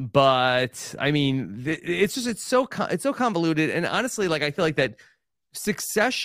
but I mean, th- it's just it's so con- it's so convoluted, and honestly, like I feel like that Succession